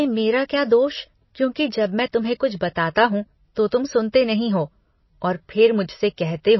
मेरा क्या दोष क्योंकि जब मैं तुम्हें कुछ बताता हूँ तो तुम सुनते नहीं हो और फिर मुझसे कहते